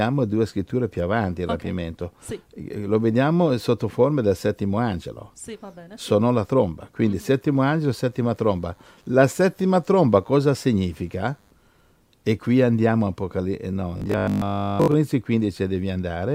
vediamo due scritture più avanti, il okay. rapimento. Sì. Eh, lo vediamo sotto forma del settimo angelo. Sì, bene, sì. la tromba, quindi mm-hmm. settimo angelo, settima tromba. La settima tromba cosa significa? E qui andiamo a, Apocali- eh, no, andiamo a 1 Corinzi 15 devi andare,